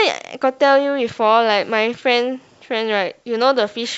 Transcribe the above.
I got tell you before like my friend friend right you know the